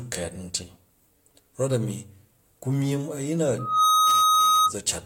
ka̱yat nti rot-ami, ku mijim a̱yin a cat krum, a̱ za̱ cat